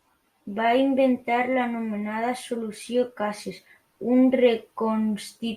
Va inventar l'anomenada solució Cases, un reconstituent